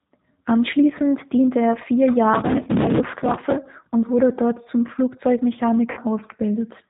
Anschließend diente er vier Jahre in der Luftwaffe und wurde dort zum Flugzeugmechaniker ausgebildet.